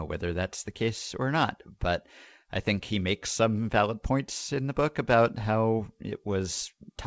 whether that's the case or not, but I think he makes some valid points in the book about how it was